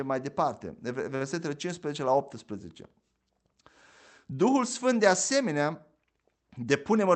mai departe, versetele 15 la 18. Duhul Sfânt, de asemenea, depune